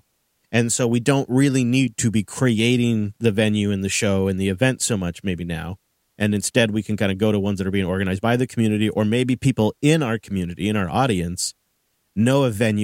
And so we don't really need to be creating the venue and the show and the event so much maybe now. And instead, we can kind of go to ones that are being organized by the community or maybe people in our community, in our audience, know of venues